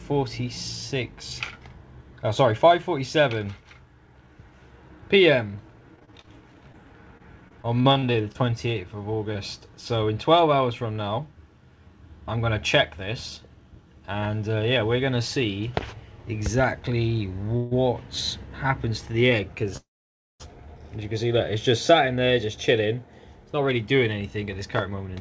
5.46. Oh, sorry, 5.47 p.m. on Monday, the 28th of August. So in 12 hours from now, I'm going to check this. And uh, yeah, we're going to see exactly what happens to the egg. Because as you can see, look, it's just sat in there, just chilling. It's not really doing anything at this current moment